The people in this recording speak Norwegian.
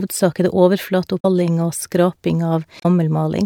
hovedsak er det overflateoppussing maling og skraping av gammel maling.